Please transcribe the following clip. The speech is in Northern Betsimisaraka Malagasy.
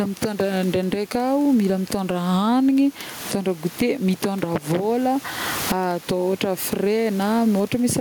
mitôndra, ndraindray kao mila mitôndra hagniny, mitôndra gouté, miôndra vôla atao ôhatra frais na ôhatra misy